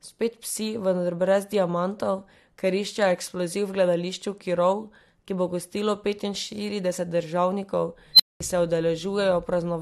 Spet psi, vendar brez diamantov, ker iščejo eksploziv v gledališču Kirov, ki bo gostilo petinštirideset državnikov, ki se udeležujejo